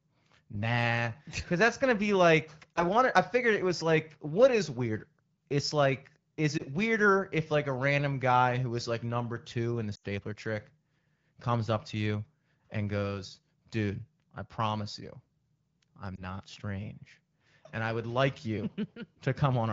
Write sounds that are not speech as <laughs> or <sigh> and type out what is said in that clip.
nah, because that's gonna be like wanted. I figured it was like, what is weird? It's like, is it weirder if like a random guy who was like number two in the stapler trick comes up to you and goes, dude, I promise you, I'm not strange and I would like you <laughs> to come on